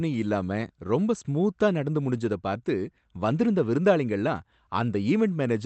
இல்லாம ரொம்ப ஸ்மூத்தா நடந்து முடிஞ்சத பார்த்து வந்திருந்த விருந்தாளிங்க எல்லாம் அந்த ஈவண்ட் மேனேஜர